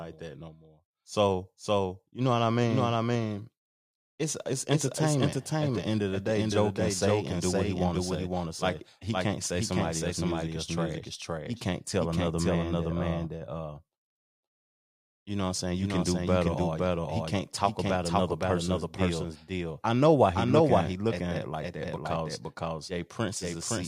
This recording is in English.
like that no more. So, you know what I mean? It's it's entertainment at the end of the day. Joe can say and do what he want to say. Like he can't say somebody else's music is trash. He can't tell another man that uh you know what I'm saying, you can do better or he can't talk about another person's deal I know why he looking at that like that because Jay Prince